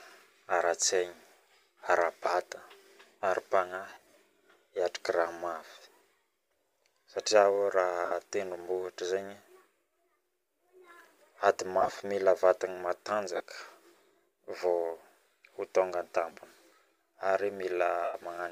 aratsaigny arabatagna arapagnahy hiatrika raha mafy satria raha tendrombohitra ady mafy mila vatagna matanjaka vao tonga atampony ari mila magnano